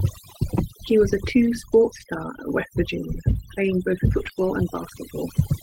He was a two-sport star at West Virginia, playing both football and basketball.